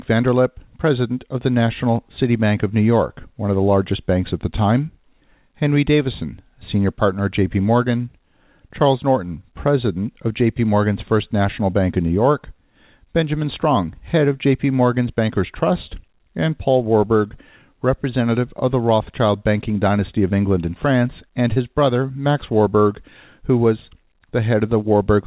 Vanderlip, President of the National City Bank of New York, one of the largest banks at the time. Henry Davison, Senior Partner at J.P. Morgan. Charles Norton, President of J.P. Morgan's First National Bank of New York. Benjamin Strong, Head of J.P. Morgan's Bankers Trust. And Paul Warburg, representative of the Rothschild banking dynasty of England and France, and his brother, Max Warburg, who was the head of the Warburg